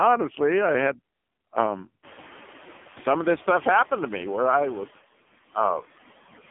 honestly, I had um, some of this stuff happen to me where I was uh,